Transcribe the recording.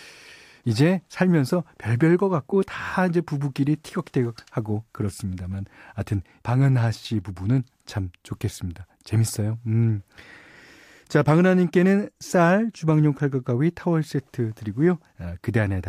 이제 살면서 별별 거 같고 다 이제 부부끼리 티격태격하고 그렇습니다만 하여튼 방은하 씨 부부는 참 좋겠습니다. 재밌어요. 음. 자, 방은하님께는 쌀, 주방용 칼과 가위, 타월 세트 드리고요. 아, 그대 안의